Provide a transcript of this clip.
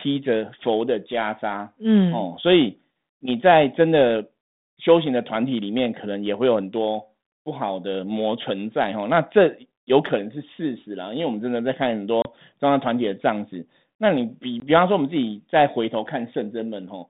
披着佛的袈裟，嗯哦，所以你在真的修行的团体里面，可能也会有很多不好的魔存在哈。那这有可能是事实啦，因为我们真的在看很多宗教团体的账子。那你比比方说，我们自己再回头看圣真门吼，